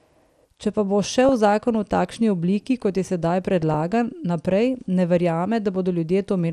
Če pa bo šel zakon v takšni obliki, kot je sedaj predlagan, naprej, ne verjame, da bodo ljudje to